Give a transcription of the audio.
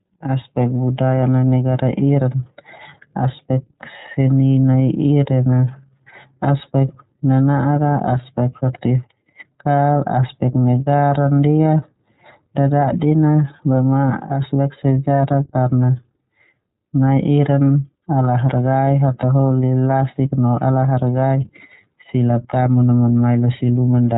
Aspek budaya nai negara Iran. Aspek seni nai Iran, aspek nana'ak aspek festival, aspek negara ndia dadadin boema aspek sejarah karwna nai Iran ala hargai hataholi lasik no ala hargai tamu.